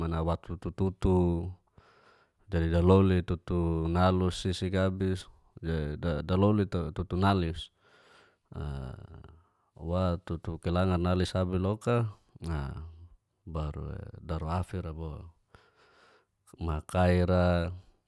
watu tutu dadi dalolo'i tutu nalus isik abis wa tutu kilangar nalis abis loak aa baru daru afira bo, ma kaira